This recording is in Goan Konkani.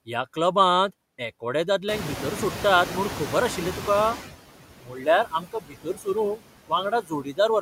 ह्या क्लबांत एकोड्या दादल्यांक भितर सोडटात म्हूण खबर आशिल्लें तुका? म्हणल्यार आमकां भितर सरूंक वांगडा जोडीदार